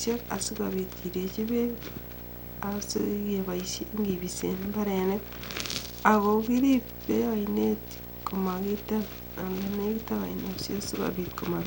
asikobit kinde bek sikobisen